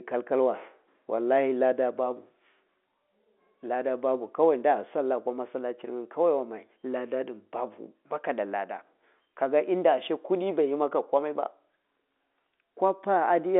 kal kal wej wallai ladda babu, ladda babu kwar da salla kwa masalachir nye kowai mai ladda in babu b aka da ladda kagi inda ashe kuddi bai yi maka komai ba kwappa addi iya